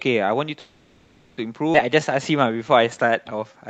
okay I want you to improve then I just ask him ah before I start off I